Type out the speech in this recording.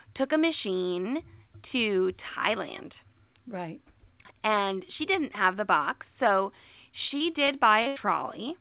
took a machine to Thailand. Right. And she didn't have the box. So she did buy a trolley.